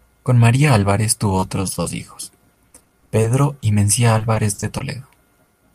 Con María Álvarez tuvo otros dos hijos, Pedro y Mencía Álvarez de Toledo.